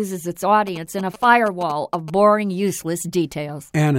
loses its audience in a firewall of boring, useless details. And